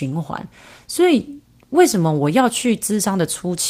环。所以为什么我要去智商的初期，